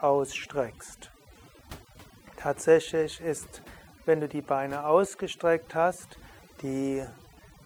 ausstreckst. Tatsächlich ist, wenn du die Beine ausgestreckt hast, die,